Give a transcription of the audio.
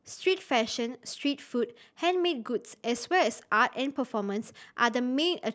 street fashion street food handmade goods as well as art and performance are the main